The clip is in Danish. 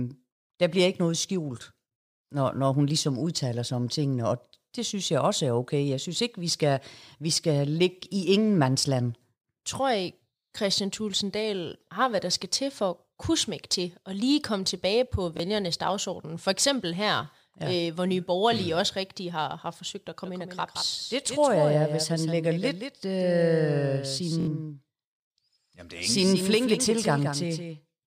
der bliver ikke noget skjult, når, når hun ligesom udtaler sig om tingene, og det synes jeg også er okay. Jeg synes ikke, vi skal, vi skal ligge i ingenmandsland. Tror I, Christian Tulsendal har, hvad der skal til for at kunne smække til og lige komme tilbage på vælgernes dagsorden? For eksempel her, ja. øh, hvor Nye Borgerlige mm. også rigtig har, har forsøgt at komme ind og grabs. Det tror jeg, ja. Hvis han lægger lidt øh, sin, Jamen, det er ingen... sin flinke tilgang til,